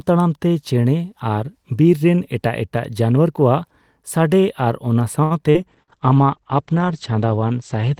ᱛᱟᱞᱟᱢ ᱛᱮ ᱪᱮᱬᱮ ᱟᱨ ᱵᱤᱨ ᱨᱮᱱ ᱮᱴᱟᱜ ᱮᱴᱟᱜ ᱡᱟᱱᱣᱟᱨ ᱠᱚᱣᱟᱜ ᱥᱟᱰᱮ ᱟᱨ ᱚᱱᱟ ᱥᱟᱣᱛᱮ ᱟᱢᱟᱜ ᱟᱯᱱᱟᱨ ᱪᱷᱟᱸᱫᱟᱣᱟᱱ ᱥᱟᱦᱮᱫ